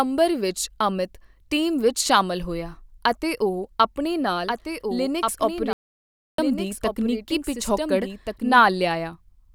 ਸਤੰਬਰ ਵਿੱਚ ਅਮਿਤ ਟੀਮ ਵਿੱਚ ਸ਼ਾਮਲ ਹੋਇਆ, ਅਤੇ ਉਹ ਆਪਣੇ ਨਾਲ ਲੀਨਕਸ ਓਪਰੇਟਿੰਗ ਸਿਸਟਮ ਦੀ ਤਕਨੀਕੀ ਪਿਛੋਕੜ ਨਾਲ ਲਿਆਇਆ।